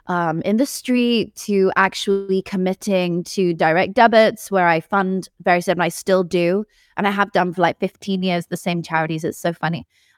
um, in the street to actually committing to direct debits where I fund various, and I still do. And I have done for like 15 years the same charities. It's so funny